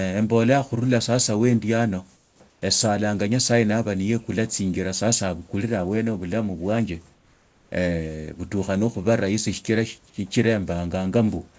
embolaa khururaasasa wan di ano, esalanga nyasaye naba niyekula tsingila sasa abukurire abwene yahoo bulamu bwanje, khutukha nikhuba rahisi sichira embanyanga mbu